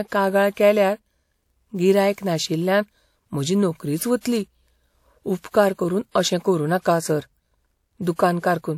कागाळ केल्यार, गिरायक नाशिल्ल्यान म्हजी नोकरीच वतली. उपकार करून अशें करूं नाका, सर. दुकान कारकून